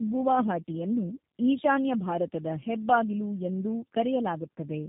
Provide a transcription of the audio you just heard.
ಗುವಾಹಟಿಯನ್ನು "ಈಶಾನ್ಯ ಭಾರತದ ಹೆಬ್ಬಾಗಿಲು" ಎಂದೂ ಕರೆಯಲಾಗುತ್ತದೆ.